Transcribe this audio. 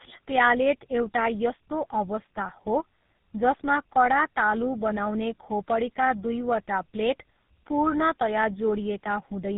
Palette एउटा यस्तो अवस्था हो जसमा कडा तालु बनाउने खोपडीका दुईवटा प्लेट पूर्णतया जोडिएका हुँदैनन्।